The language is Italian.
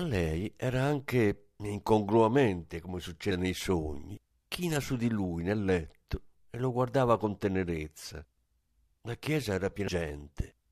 lei era anche incongruamente, come succede nei sogni, china su di lui nel letto e lo guardava con tenerezza. La chiesa era piena gente,